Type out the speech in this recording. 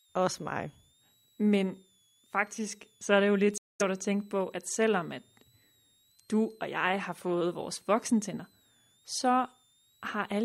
Også mig. Men faktisk, så er det jo lidt sjovt at tænke på, at selvom at du og jeg har fået vores tænder, så har alle